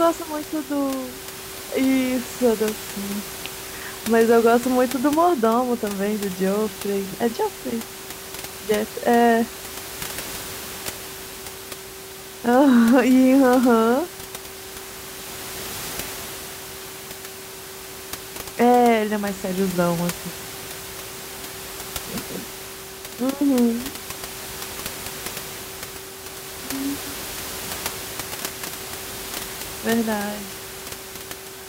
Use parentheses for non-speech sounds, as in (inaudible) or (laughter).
gosto muito do. Isso, a dancinha. Mas eu gosto muito do mordomo também, do Geoffrey. É Geoffrey? Jeff- É. (laughs) Aham, E aham. É, ele é mais sériozão, assim. Uhum. Hum, Verdade.